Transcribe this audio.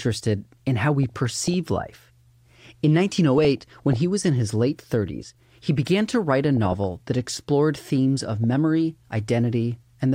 interested in how we perceive life. In 1908, when he was in his late 30s, he began to write a novel that explored themes of memory, identity, and